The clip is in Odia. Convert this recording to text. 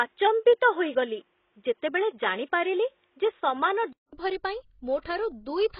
ଆଚମ୍ବିତ ହୋଇଗଲି, ଯେତେବେଳେ ଜାଣିପାରିଲି ଯେ ସମାନ ଡେଲିଭରୀ ପାଇଁ ମୋ'ଠାରୁ ଦୁଇଥର